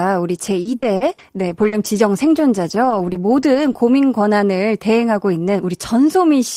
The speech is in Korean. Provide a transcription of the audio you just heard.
우리 제2대, 네, 볼륨 지정 생존자죠. 우리 모든 고민 권한을 대행하고 있는 우리 전소민